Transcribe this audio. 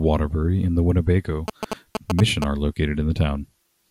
Waterbury, and Winnebago Mission are located in the town.